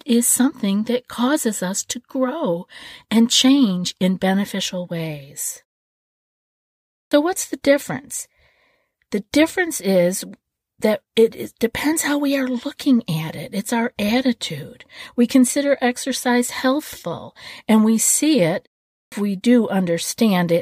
is something that causes us to grow and change in beneficial ways. So, what's the difference? The difference is that it, depends how we are looking at it. It's our attitude. We consider exercise healthful and we see it if we do understand it